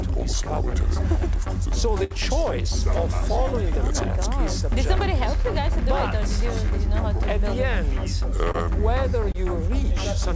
uh, So the choice of following the oh map is subjective. Did somebody help you guys to do but it, or did you, did you know how to it? At the end, um, whether you reach some